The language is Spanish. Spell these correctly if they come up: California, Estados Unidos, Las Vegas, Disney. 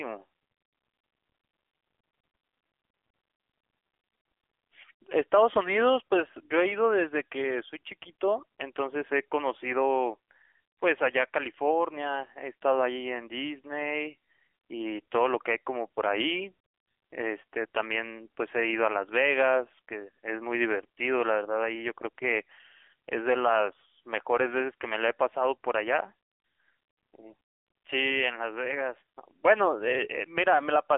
Estados Unidos, pues yo he ido desde que soy chiquito, entonces he conocido Pues allá a California, he estado allí en Disney y todo lo que hay como por ahí. Este, también pues he ido a Las Vegas, que es muy divertido, la verdad, ahí yo creo que es de las mejores veces que me la he pasado por allá. Eh, Sí, en Las Vegas. Bueno, eh, eh, mira, me la